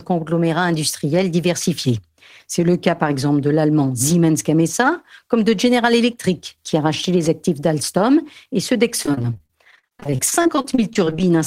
conglomérats industriels diversifiés. C'est le cas par exemple de l'allemand Siemens Gamesa, comme de General Electric, qui a racheté les actifs d'Alstom et ceux d'Exxon. Avec 50 000 turbines